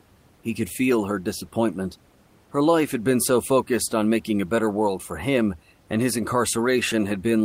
He could feel her disappointment. Her life had been so focused on making a better world for him, and his incarceration had been